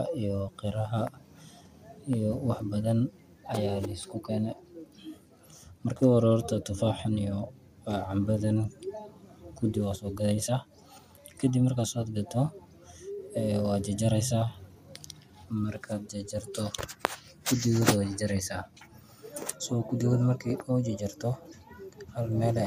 qaraha — wax badan la isku keenay. Marka ugu horraysa, tufaaxa iyo canbaha ayaa la dhigaya, waxaa lagu soo gadeysa. Kadib marka la soo gado, waxaad ku jarjareysaa. Kadib marka la jarjaro, hal meel